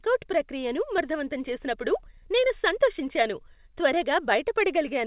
Checkout ప్రక్రియను సమర్ధవంతం చేసినప్పుడు, నేను సంతోషించాను, త్వరగా బయిటపడగలిగాను.